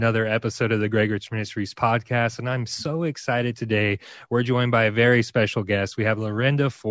another episode of the Greg Rich Ministries podcast. And I'm so excited today. We're joined by a very special guest. We have Lorinda